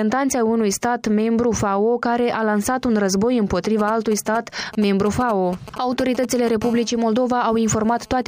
reprezentanța unui stat membru FAO care a lansat un război împotriva altui stat membru FAO. Autoritățile Republicii Moldova au informat toate